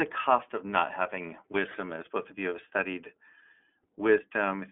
the cost of not having wisdom? As both of you have studied wisdom,